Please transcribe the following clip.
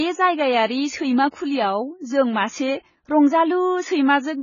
जायगायारि सैमा खुलियाव जों मासे रंजालु सैमाजों